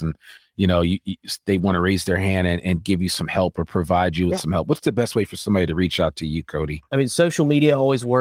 and you know, you, you, they want to raise their hand and, and, give you some help or provide you with yeah. some help. What's the best way for somebody to reach out to you, Cody? I mean, social media always works,